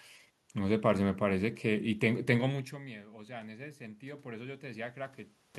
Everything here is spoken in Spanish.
no sé, parce, me parece que, y ten- tengo mucho miedo, o sea, en ese sentido, por eso yo te decía que era que